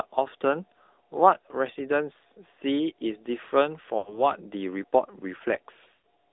often what residents see is different from what the report reflects